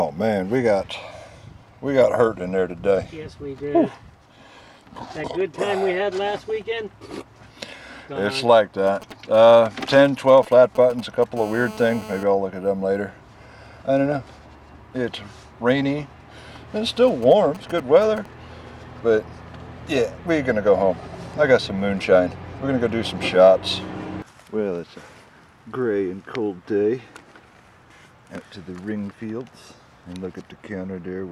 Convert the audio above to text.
man, we got we got hurt in there today. Yes, we did. Whew. That good time we had last weekend. Gone. It's like that. Uh, 10, 12 flat buttons, a couple of weird things. Maybe I'll look at them later. I don't know. It's rainy. It's still warm. It's good weather. But yeah, we're going to go home. I got some moonshine. We're going to go do some shots. Well, it's a gray and cold day out to the ring fields. And look at the counter there, we're